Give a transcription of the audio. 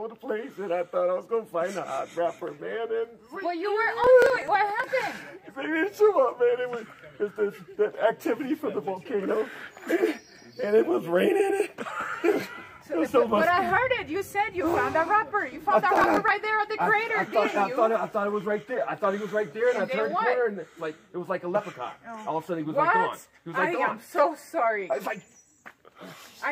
over the place and I thought I was going to find a hot rapper, man. And well, you were onto it. What happened? It's up, man. It was it's was the activity from the volcano. and it was raining. you so much. But I heard it. You said you found that rubber. You found that rubber right there at the crater, I, I thought, I thought, it, I thought it was right there. I thought he was right there, and, and I turned the corner, and like it was like a leprechaun. Oh. All of a sudden, he was what? like gone. He was like I gone. am so sorry. I was like. I